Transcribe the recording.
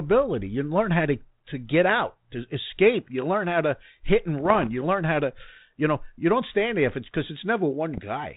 maneuverability. You learn how to to get out, to escape. You learn how to hit and run. You learn how to, you know, you don't stand there if it's because it's never one guy.